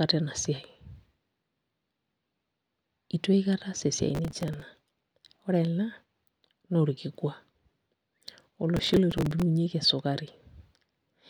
aikata ena siai, itu aikata aas esiai nijio ena ore ena naa orkikua oloshi oitobirunyieki esukari